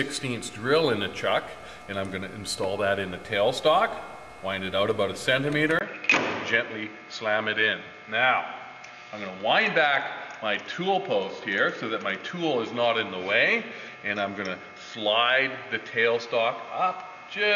16 drill in the chuck and I'm going to install that in the tailstock, wind it out about a centimeter, gently slam it in. Now I'm going to wind back my tool post here so that my tool is not in the way and I'm going to slide the tailstock up